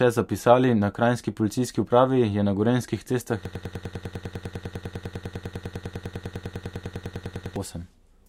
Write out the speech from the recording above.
zapisali na kranjski policijski upravi, je na gorenjskih cestah osem.